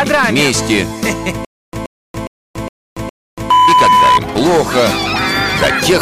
программе. вместе, и когда им плохо, до тех